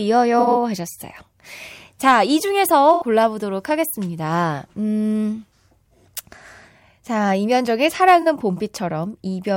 이어요 하셨어요. 자, 이 중에서 골라보도록 하겠습니다. 음. 자, 이면정의 사랑은 봄비처럼, 이별은